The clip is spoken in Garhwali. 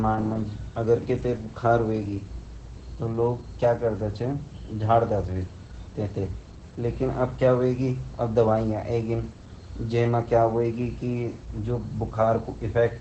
समाज पर इति अछू असर क्वे नि पड़ी जु पहला लोग छिन उ भोत मजबूत छिन भोत अच्छा छिन अर जु आजा लोग दवाई खाण्ड लगया छिन कभी खूटा दर्द